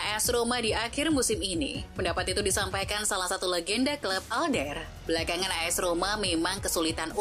AS Roma di akhir musim ini. Pendapat itu disampaikan salah satu legenda klub Alder. Belakangan AS Roma memang kesulitan